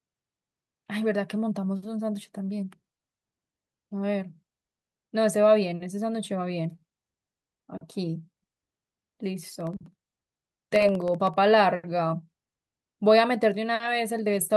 Ay, ¿verdad que montamos un sándwich también? A ver. No, ese va bien, ese sándwich va bien. Aquí, listo. Tengo papa larga. Voy a meter de una vez el de esta